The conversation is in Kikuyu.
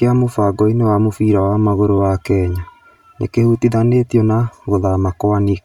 kĩrĩ mũfangoinĩ wa mũbira wa magũrũ wa Kenya, nĩkĩhutithanĩtio na guthama kwa Nick.